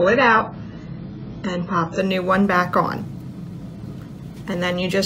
it out and pop the new one back on and then you just